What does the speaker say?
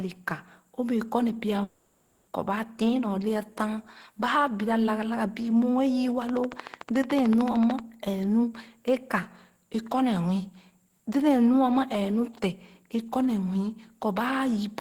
ale ka obẹe kɔ pya kɔ ba ten nyo le a taah ba aa bira laga laga bii muu e yii walo dedèn nu a ma ee nu e ka a kɔne nwii dèdèn nu a ma ɛɛ nu te e kɔ ne nwii kɔ bia yii